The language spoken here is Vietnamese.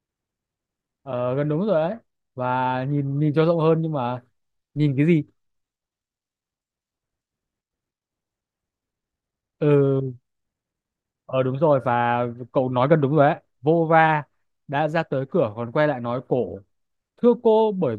ờ, gần đúng rồi đấy. Và nhìn nhìn cho rộng hơn nhưng mà nhìn cái gì? Ừ, ờ đúng rồi và cậu nói gần đúng rồi đấy. Vova đã ra tới cửa còn quay lại nói cổ Thưa cô, bởi